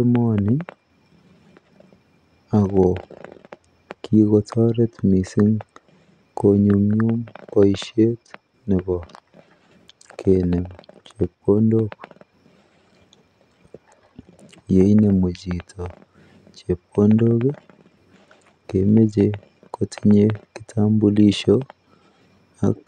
emani ,ako kikotoret mising konyumnyum boisyet nebo kenem chepkondok ,yeinemu chito chepkondok kemache kotinye kitambulisho ak